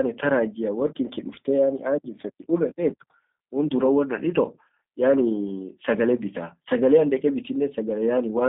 tarajiu worr kinki dufte yaani ant jiffeti kubbetet won durra won an ito sagale bitaa sagale an deke bitinen sagale yaani one